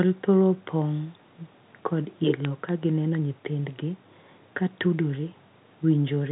thoro pong' kod ilo ka gineno nyithindgi ka tudore (winjore)